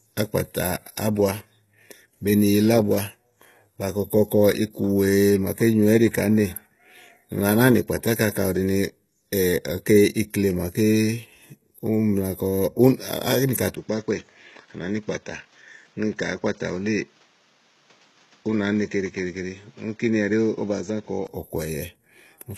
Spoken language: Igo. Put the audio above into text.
àkpàtà ábua, be ni yila ábua kà kɔkɔ kɔ iku wèe màa ké nyowɛ ɛ́ɖì kàá nè. ùŋò màa nàáa nì kpàtà ákà kayi ù ɖi ni èé ke íkle màaké úni mla kɔ, ún éènìkàtù kpàá, à nàá ni kpàtà úni ka àá kpàtà wuléè ú nàá ne keɖe keɖe keɖe úni ɛɖí ówó ba zã kɔ ɔ̀kùɛ̀yɛ. úni